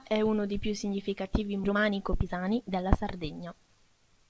è uno dei più significativi romanico-pisani della Sardegna.